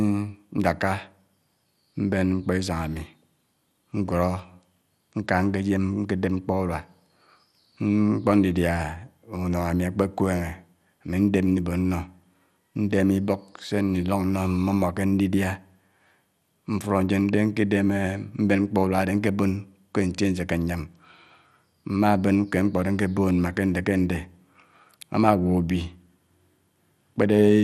ndáká mbèn mkpò isáng ámi ngwóró, nká nkè yèm nkè dèp mkpò uduà, mkpò ndidiá unám ámi ákpè-kwènghè, ámi ndèp ndibòn nnò, ndèmè ibòk sèndi lòng nnò mmòmò kè ndidià, mfudó dè ndièn nkèdèmè, mbèn mkpò uduá ádè nkè bòn kè ntiè nsèkè nyàm. Mà bèn ukèd mkpò ádè nkè bòn má ké ndè, kè ndè ámá gwó ubi, ákpèdè,